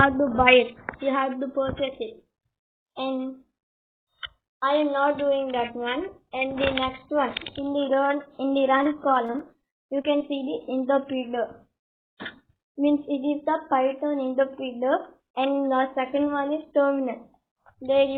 have to buy it, you have to purchase it, and I am not doing that one and the next one in the run in the run column you can see the interpreter means it is the python interpreter and the second one is terminal there